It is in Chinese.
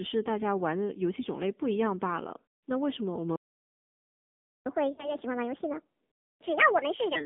是大家玩的游戏种类不一样罢了。那为什么我们会喜欢玩游戏呢？只要我们是人